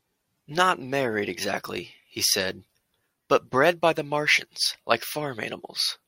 'Not married exactly-' he said, 'but bred by the Martians-like farm animals.